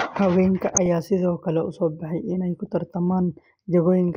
Haweenka ayaa sidoo kale u soo baxay inay u tartamaan jagooyinka